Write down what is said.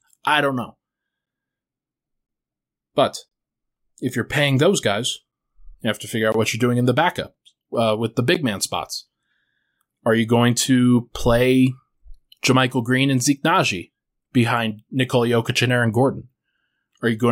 I don't know. But if you're paying those guys, you have to figure out what you're doing in the backup uh, with the big man spots? Are you going to play JaMychal Green and Zeke Nnaji behind Nikola Jokic and Aaron Gordon? Are you going